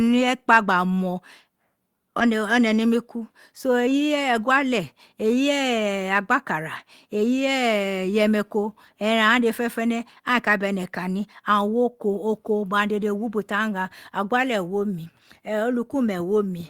ne ekpa kpa mon, one neni ku, so eyi eguale eyi agbakare eyi iyemeriko aghan we dede fenefene aghan ee ka bene kani, aghan aghan ee ka bene kani aghan woko oko aghan dede wu ubo ti aghan gha eguale wi omi olukume wi omi